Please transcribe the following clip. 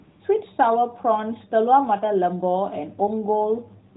sweet and Sour Prawns Telur Mata Lembu and Ongol